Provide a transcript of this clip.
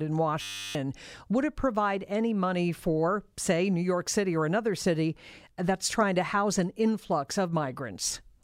in Washington, would it provide any money for, say, New York City or another city that's trying to house an influx of migrants?